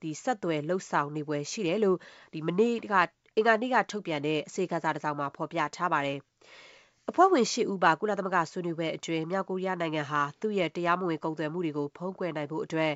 ဒီဆက်သွယ်လှုပ်ဆောင်နေပွဲရှိတယ်လို့ဒီမနေ့ကအင်္ဂါနေ့ကထုတ်ပြန်တဲ့အစီအကစားတစ်စောင်မှာဖော်ပြထားပါတယ်။အဖွဲ့ဝင်၈ဦးပါကုလသမဂ္ဂဆွေးနွေးပွဲအတွင်းမြောက်ကိုရီးယားနိုင်ငံဟာသူ့ရဲ့တရားမဝင်ကုန်သွယ်မှုတွေကိုဖုံးကွယ်နိုင်ဖို့အတွက်